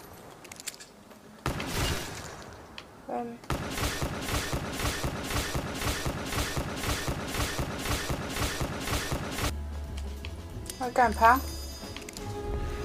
Um. How's it going, pal?